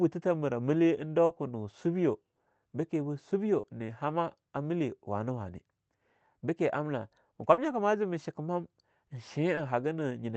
buthatha mir mile eing dau ke nu subyo bekebo subyo ne hama a mile wane-wane be ke amna, eing kwamyaka ma ze mah shike maham eing she'a hagana nyina